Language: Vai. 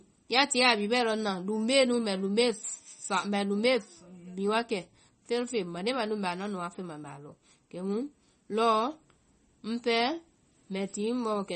ya tie a bhii bɛɛ lɔŋ na, lumbee nu, mbɛ lumbee mi wakɛ, lɔŋfeŋ mande mande nu mbɛ a nua nu wa fɛma mbɛ a lɔŋ. kɛmu lɔɔ mbɛ ti ŋ bɔ mɔkɛndɛ́